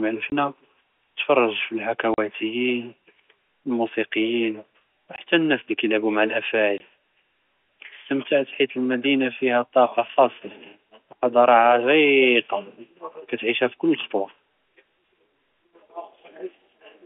א־לפנא, תפרג'ת פחכּואתיה, אלמוסיקין, חתה א־לנאס ללי כאילעבו מע אלאפאעי, הסתמתעת בחיאת אלמדינה בהא טאקה ח'אסה, אוא חאצרה עריקה, כעתעישהא פי כל חטוה.